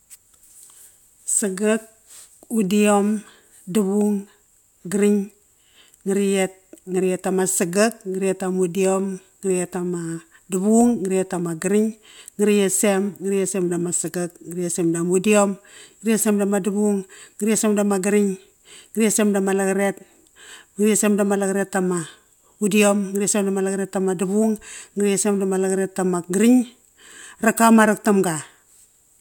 Sagak, Udiom, Davung, Gring, Ngariyet, Ngariyet ama sagak, Ngariyet amudiom, Ngariyet ama davung, Ngariyet ama gring, Ngariyesem, Ngariyesem dama sagak, Ngariyesem damudiom, Ngariyesem dama davung, Ngariyesem dama gring, Ngariyesem dama laqaret, Ngariyesem dama laqaret ama udiom, Ngariyesem dama laqaret ama davung, Ngariyesem dama laqaret ama gring, Raka ma raktamga